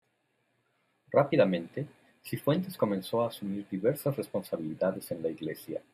Rápidamente, Cifuentes comenzó a asumir diversas responsabilidades en la Iglesia.